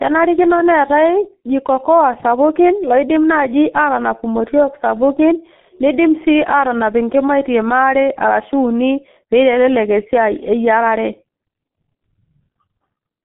kenarikino neetay jiko koa sapukin loidim naaji aatanap imotiok sapukin nidim sii atanap inkimaitie maare arashu uni peyie eitelelek esiai eyiarare.